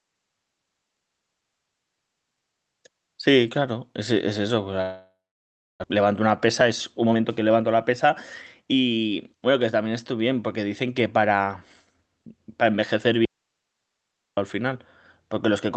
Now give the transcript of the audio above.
Sí, claro, es, es eso, pues al levanto una pesa, es un momento que levanto la pesa y bueno, que también estoy bien, porque dicen que para para envejecer al final. Porque los que